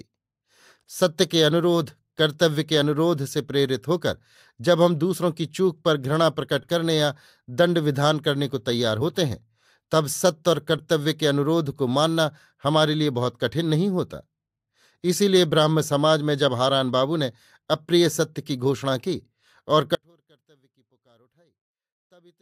सत्य के अनुरोध कर्तव्य के अनुरोध से प्रेरित होकर जब हम दूसरों की चूक पर घृणा प्रकट करने या दंड विधान करने को तैयार होते हैं तब सत्य और कर्तव्य के अनुरोध को मानना हमारे लिए बहुत कठिन नहीं होता इसीलिए ब्राह्म समाज में जब हारान बाबू ने अप्रिय सत्य की घोषणा की और इतनी